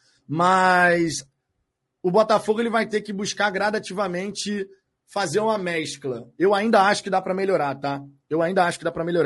Mas o Botafogo ele vai ter que buscar gradativamente fazer uma mescla. Eu ainda acho que dá para melhorar, tá? Eu ainda acho que dá para melhorar.